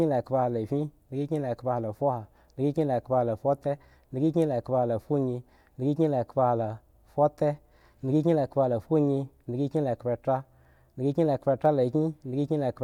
kyin la khpoeha la fin, endhga kyin la khpoeha la funyi, endhga kyin la khpoetra, endhga kyin la khpoetro la kyin, endhga kyin la